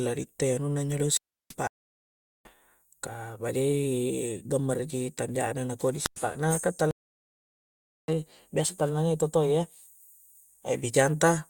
la di itte anunna injo do sipa'-sipa' ka bagia i gammara ji tanja na na kodi sipa' na ka tala pole biasa tala na ngai tutoayya bijang ta